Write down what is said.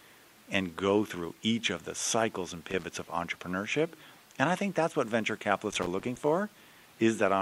and go through each of the cycles and pivots of entrepreneurship. And I think that's what venture capitalists are looking for is that